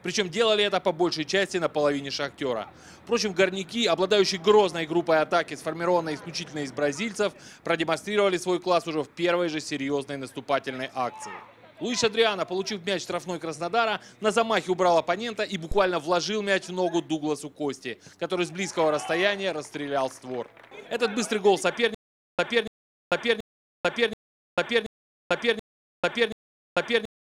причем делали это по большей части на половине «Шахтера». Впрочем, горняки, обладающие грозной группой атаки, сформированной исключительно из бразильцев, продемонстрировали свой класс уже в первой же серьезной наступательной акции. Луис Адриана, получив мяч штрафной Краснодара, на замахе убрал оппонента и буквально вложил мяч в ногу Дугласу Кости, который с близкого расстояния расстрелял створ. Этот быстрый гол соперников